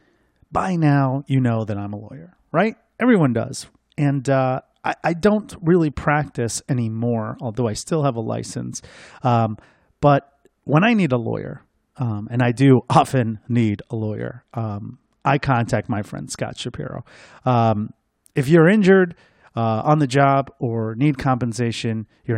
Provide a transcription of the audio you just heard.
By now, you know that I'm a lawyer, right? Everyone does. And uh, I, I, don't really practice anymore, although I still have a license. Um, but when I need a lawyer, um, and I do often need a lawyer, um, I contact my friend Scott Shapiro. Um, if you're injured uh, on the job or need compensation, you're